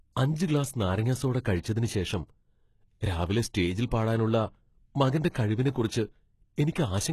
അഞ്ച് ഗ്ലാസ് നാരങ്ങ സോഡ കഴിച്ചതിന് ശേഷം രാവിലെ സ്റ്റേജിൽ പാടാനുള്ള മകന്റെ കഴിവിനെക്കുറിച്ച് എനിക്ക്